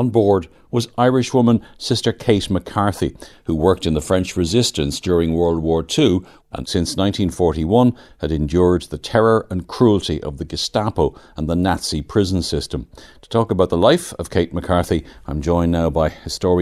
On board was Irishwoman Sister Kate McCarthy, who worked in the French resistance during World War II and since 1941 had endured the terror and cruelty of the Gestapo and the Nazi prison system. To talk about the life of Kate McCarthy, I'm joined now by historian